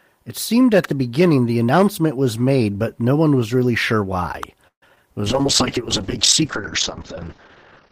it seemed at the beginning the announcement was made, but no one was really sure why. It was almost like it was a big secret or something.